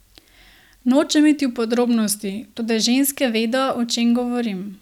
Nočem iti v podrobnosti, toda ženske vedo, o čem govorim.